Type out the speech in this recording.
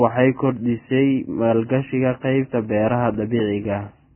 waxay kordhisay maalgashiga qaybta beeraha dabiiciga ah.